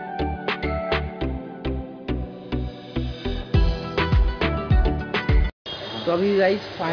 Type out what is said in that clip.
तो अभी गाइस